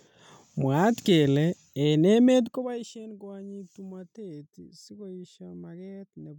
mwaat kele eng emet koboishe kwonyik tomotet sikoisto maket nebo